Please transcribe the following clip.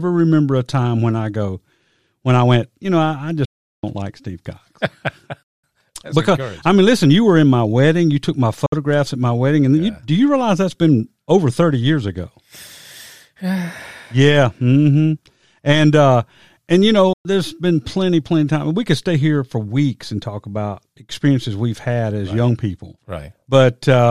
remember a time when I go, when I went, you know, I, I just don't like Steve Cox. because I mean, listen, you were in my wedding. You took my photographs at my wedding, and yeah. you, do you realize that's been over thirty years ago? yeah. Mm-hmm. And uh, and you know, there's been plenty, plenty time. We could stay here for weeks and talk about experiences we've had as right. young people. Right. But